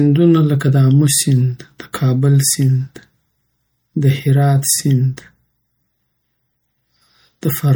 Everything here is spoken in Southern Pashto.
سیندونه لکه داموسیند، دکابل سیند، دهرات سیند، دفرا